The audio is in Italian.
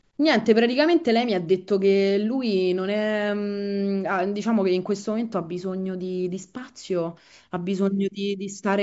Niente, praticamente lei mi ha detto che lui non è, mm, ah, diciamo che in questo momento ha bisogno di, di spazio, ha bisogno di, di